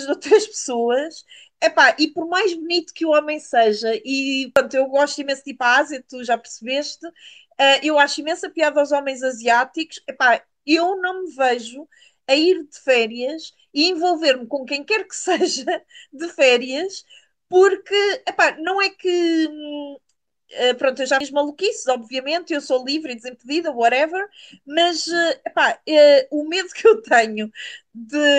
de outras pessoas. Epá, e por mais bonito que o homem seja, e pronto, eu gosto imenso de ir para a Ásia, tu já percebeste, Ah, eu acho imensa piada aos homens asiáticos. Epá, eu não me vejo. a ir de férias e envolver-me com quem quer que seja de férias, porque, epá, não é que. hum, eh, Pronto, eu já minhas maluquices, obviamente, eu sou livre e desimpedida, whatever, mas eh, epá, eh, o medo que eu tenho de